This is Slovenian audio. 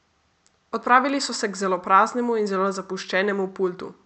Odpravili so se k zelo praznemu in zelo zapuščenemu pultu.